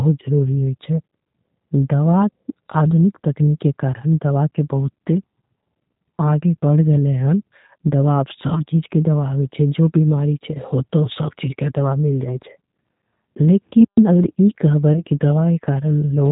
बहुत ज़रूरी होईच्छे दवा आदुनिक तकनी। के कारण दवा के बहुत आगे बढ़ गळे हैं दवा आप सब। चीज़ के दवा होईच्छे जो बिमारी चे होतो सब चीज़ के दवा। मिल जाएच्छे लेकिन अगर इक होई के दवा के कारण। लोगों